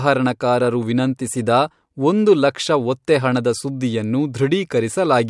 ಅಪಹರಣಕಾರರು ವಿನಂತಿಸಿದ ಒಂದು ಲಕ್ಷ ಒತ್ತೆಹಣದ ಸುದ್ದಿಯನ್ನು ದೃಢೀಕರಿಸಲಾಗಿಲ್ಲ.